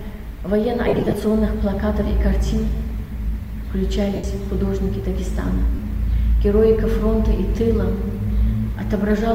военно-агитационных плакатов и картин включались художники Дагестана. Героика фронта и тыла отображалась